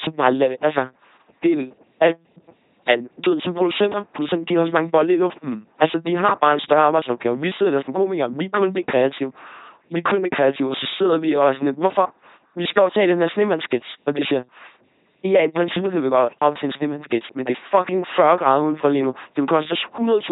så bare lad det, altså, det at, at, du ved, som producenter, producenter, de har mm. også mange bolde i luften. Mm. Altså, de har bare en større arbejdsopgave. Vi sidder der som komikere, vi er kun det kreative. Vi er kun det kreative, og så sidder vi og er sådan lidt, hvorfor, vi skal optage den her snemandsketch, og de siger, ja, i princippet kan vi godt optage en snemandsketch, men det er fucking 40 grader udenfor lige nu. Det vil koste os 100.000.